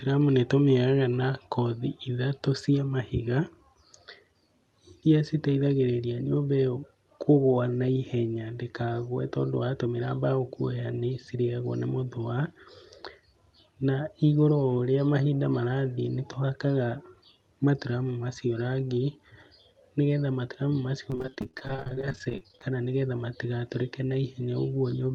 matiramu nĩtũmĩoyaga na kothi ithatũ cia mahiga. Iria citeithagĩrĩria nyũmba ĩyo kũgwa na ihenya. Tondũ watũmĩra mbaũ kũoya nĩcirĩagwo nĩ mũthũa na igũrũ o ũrĩa ihinda rĩrathiĩ nĩtũhakaga matiramu macio rangi. Nigetha matiramu macio matikagace kana nĩgetha matigatũrĩke na ihenya, ũguo nyũmba